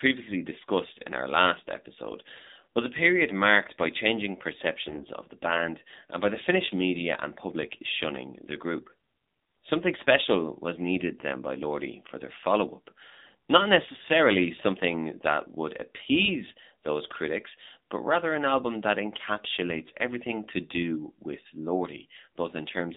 previously discussed in our last episode, was a period marked by changing perceptions of the band and by the Finnish media and public shunning the group. Something special was needed then by Lordi for their follow up. Not necessarily something that would appease those critics, but rather an album that encapsulates everything to do with Lordi, both in terms